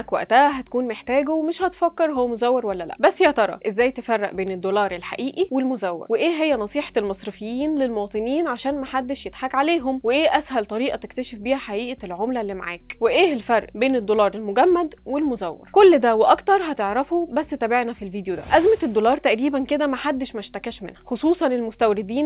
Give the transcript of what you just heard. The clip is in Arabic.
وقتها هتكون محتاجه ومش هتفكر هو مزور ولا لا بس يا ترى ازاي تفرق بين الدولار الحقيقي والمزور وايه هي نصيحه المصرفيين للمواطنين عشان محدش يضحك عليهم وايه اسهل طريقه تكتشف بيها حقيقه العمله اللي معاك وايه الفرق بين الدولار المجمد والمزور كل ده واكتر هت تعرفوا بس تابعنا في الفيديو ده ازمه الدولار تقريبا كده محدش ما اشتكاش منها خصوصا المستوردين